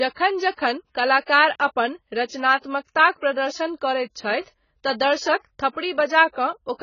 जखन जखन कलाकार अपन रचनात्मकताक प्रदर्शन करैत छथि, तँ दर्शक थपड़ी बजा कऽ